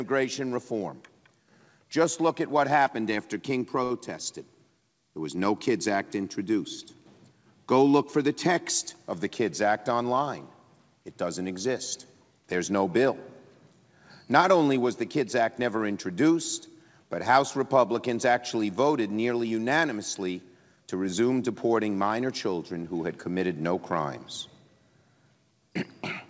immigration reform. Just look at what happened after King protested. There was no Kids Act introduced. Go look for the text of the Kids Act online. It doesn't exist. There's no bill. Not only was the KIDS Act never introduced, but House Republicans actually voted nearly unanimously to resume deporting minor children who had committed no crimes.